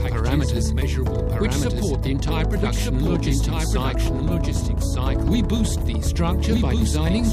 packages with measurable parameters which support the entire production and logistics cycle. We boost the